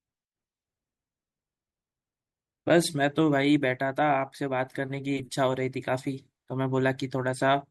बस मैं तो भाई बैठा था आपसे बात करने की इच्छा हो रही थी काफी तो मैं बोला कि थोड़ा सा